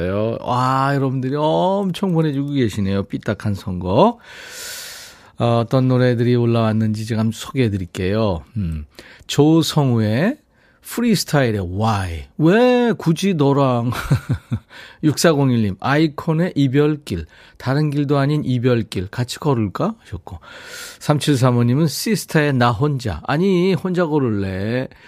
와 여러분들이 엄청 보내주고 계시네요. 삐딱한 선거. 어, 떤 노래들이 올라왔는지 제가 한번 소개해 드릴게요. 음. 조성우의 프리스타일의 Why? 왜 굳이 너랑? 6401님, 아이콘의 이별길. 다른 길도 아닌 이별길. 같이 걸을까? 하셨고. 3735님은 시스타의 나 혼자. 아니, 혼자 걸을래.